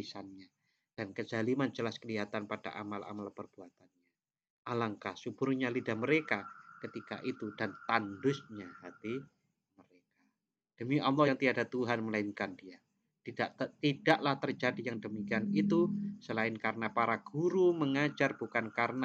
lisannya. Dan kezaliman jelas kelihatan pada amal-amal perbuatannya. Alangkah suburnya lidah mereka ketika itu dan tandusnya hati mereka. Demi Allah yang tiada Tuhan melainkan dia tidak te, tidaklah terjadi yang demikian itu selain karena para guru mengajar bukan karena